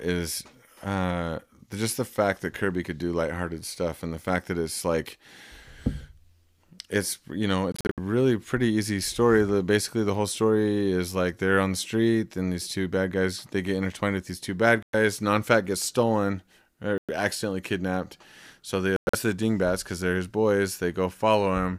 is uh, just the fact that Kirby could do lighthearted stuff, and the fact that it's like it's you know it's a really pretty easy story. The basically the whole story is like they're on the street and these two bad guys they get intertwined with these two bad guys. Non-fat gets stolen or accidentally kidnapped, so they arrest the dingbats because they're his boys. They go follow him